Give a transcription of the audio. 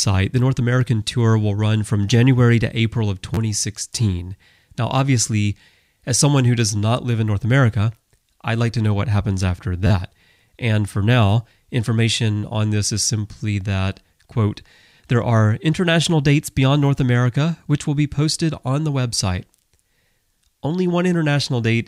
the North American tour will run from January to April of 2016. Now, obviously, as someone who does not live in North America, I'd like to know what happens after that. And for now, Information on this is simply that, quote, there are international dates beyond North America, which will be posted on the website. Only one international date